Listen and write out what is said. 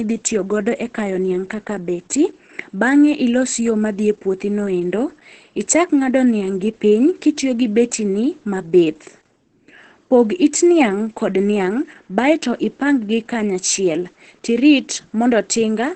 midhi tiyo godo e kayo niang' kaka beti. Bang'e ilos yo madhi epuothino endo. Ichak ng'ado niang' gi piny kitiyo gi betini mabith. Pog it niang' kod niang' baeto ipang gi kanyachiel. Tirit mondo tinga